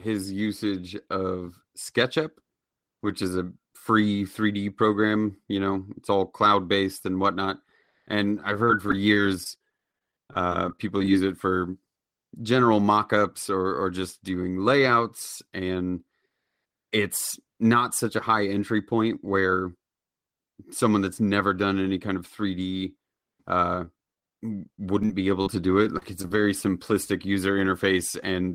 his usage of SketchUp, which is a free 3D program. You know, it's all cloud based and whatnot. And I've heard for years uh, people use it for general mock ups or, or just doing layouts. And it's not such a high entry point where someone that's never done any kind of 3D uh, wouldn't be able to do it. Like it's a very simplistic user interface, and